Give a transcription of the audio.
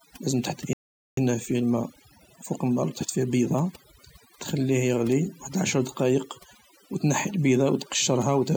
لازم تحط اناء فيه الماء فوق النار و تحط فيه بيضة، تخليه يغلي واحد عشرا دقايق و تنحي البيضة و تقشرها و